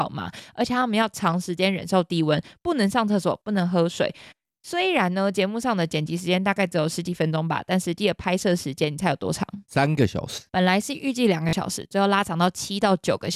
码，而且他们要长时间忍受低温，不能上厕所，不能喝水。虽然呢，节目上的剪辑时间大概只有十几分钟吧，但实际的拍摄时间，你猜有多长？三个小时。本来是预计两个小时，最后拉长到七到九个小